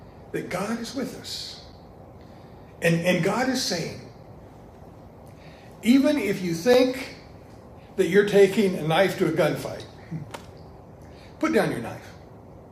that God is with us. And, and God is saying, even if you think that you're taking a knife to a gunfight, put down your knife.